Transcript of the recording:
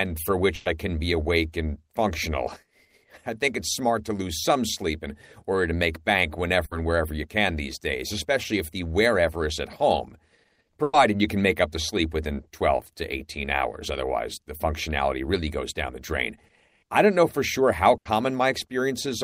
and for which I can be awake and functional. I think it's smart to lose some sleep in order to make bank whenever and wherever you can these days, especially if the wherever is at home, provided you can make up the sleep within 12 to 18 hours. Otherwise, the functionality really goes down the drain. I don't know for sure how common my experiences